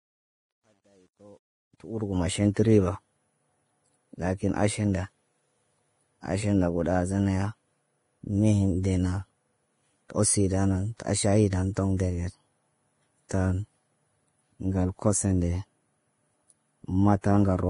khade yeko ta udugu maaʃin ti riba. Lakin aʃin ɗa, aʃin labu ɗazin ya, mihim de na, to o sida nan tə ʃahadan toŋg deyel. Taan ŋgal koson nde, mata ŋgar